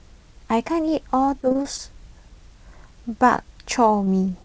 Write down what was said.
I can't eat all those Bak Chor Mee